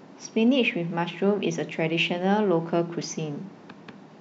Spinach with Mushroom IS A Traditional Local Cuisine